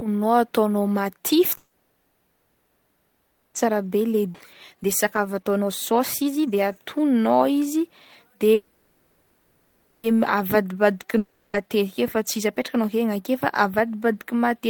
atononao ataonao matify tsara be le de sakavy ataonao saosy izy de atononao izy de avadibadikinao matetika fa ts'izy apetrakanao ake fa avadibadiky matetika